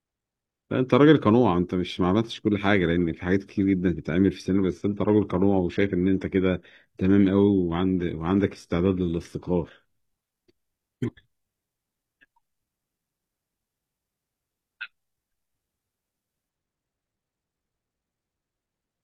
لا انت راجل قنوع انت مش ما عملتش كل حاجه لان في حاجات كتير جدا تتعمل في السينما بس انت راجل قنوع وشايف ان انت كده تمام قوي وعند وعندك استعداد للاستقرار